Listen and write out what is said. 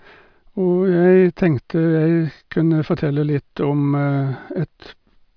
Og jeg tenkte jeg kunne fortelle litt om et